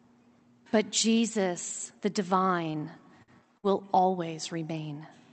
But Jesus, the divine, will always remain.